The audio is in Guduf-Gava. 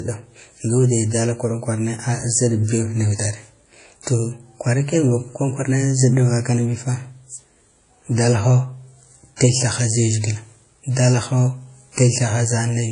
dalo kwaran kwarane ah ziɗ bigo nuvitar to kwara kiyan vak kwaran kwarane ziɗa vakana bifa dalho da thaha ziyazgilo ɗalho tithaha za annabi